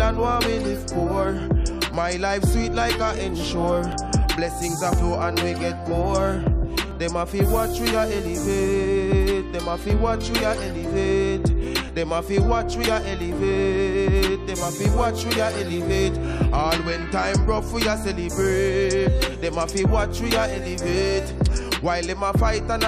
want we live poor. My life sweet like a ensure. Blessings are flow and we get more. Them a fi watch we are elevate. Them a fi watch we are elevate. Them a fi watch we are elevate. Them a fi watch we are elevate. All when time rough we a celebrate. Them a fi watch we are elevate. While them a fight and a